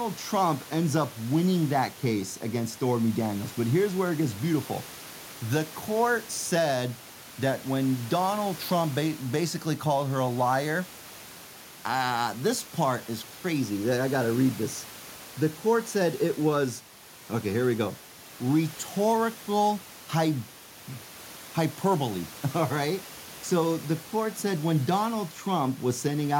Trump ends up winning that case against Stormy Daniels. But here's where it gets beautiful the court said that when Donald Trump ba- basically called her a liar, uh, this part is crazy. I got to read this. The court said it was, okay, here we go, rhetorical hyperbole hyperbole, all right? So the court said when Donald Trump was sending